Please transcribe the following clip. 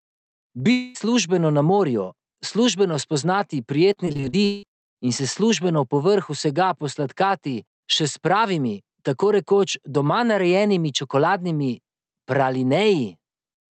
službeno na morju, službeno spoznati prijetne ljudi in se službeno povrh vsega posladkati še s pravimi, tako rekoč doma narejenimi čokoladnimi pralineji!